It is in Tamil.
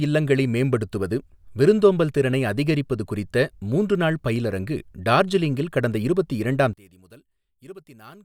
இல்லங்களை மே்படுத்துவது, விருத்தோம்பல் திறனை அதிகரிப்பது குறித்த மூன்று நாள் பயிலரங்கு டார்ஜிலிங்கில் கடந்த இருபத்தி இரண்டாம் தேதி முதல் இருபத்தி நான்காம்